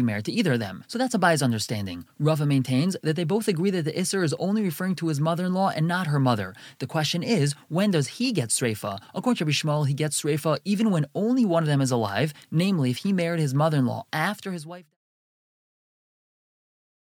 married to either of them. So that's a biased understanding. Rava maintains that they both agree that the Isser is only referring to his mother in law and not her mother. The question is, when does he get Srefa? According to Rabbi Yishmael, he gets Srefa even when only one of them is alive, namely, if he married his mother in law after his wife dies, he still gets Srefa. Rabbi Kiva holds